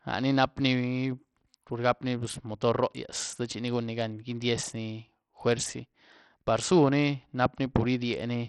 Laní napní pur gap´ní pus motor rógíaz te chiní gun´ni gan indiezní juerz gí. Par zuní nap´ni pur idiení